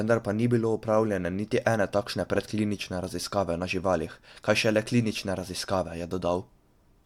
Vendar pa ni bilo opravljene niti ene takšne predklinične raziskave na živalih, kaj šele klinične raziskave, je dodal.